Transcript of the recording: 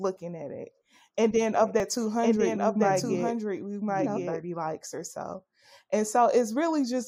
looking at it. And then of that 200, we might mm-hmm. get, you know, 30 likes or so. And so it's really just